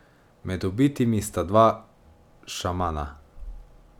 Med ubitimi sta dva šamana.